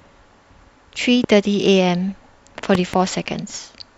three thirty A M forty four Seconds